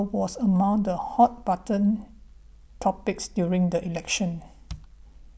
was among the hot button topics during the elections